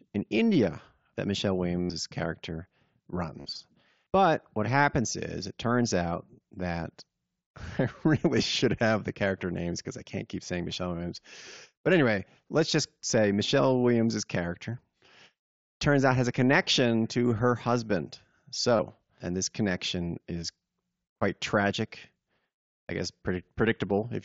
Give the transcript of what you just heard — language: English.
in India that Michelle Williams' character runs. But what happens is it turns out that I really should have the character names because I can't keep saying Michelle Williams. But anyway, let's just say Michelle Williams' character turns out has a connection to her husband. So, and this connection is quite tragic. I guess predict- predictable if